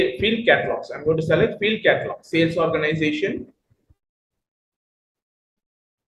field catalogs. I'm going to select field catalog, sales organization,